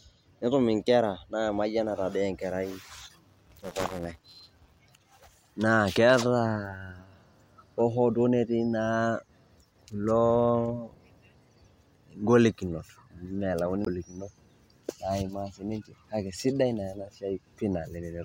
netum inkera emayianata doi enkerai tepokingae naa kias taa hoho netii naa ilo ingolikinot amu melayuni ingolikinot naima sininche kake sidai na ena siai pii tenetumi